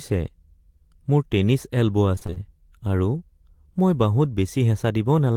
কৈছে মোৰ tennis elbow আছে আৰু মই বাহুত বেছি হেঁচা দিব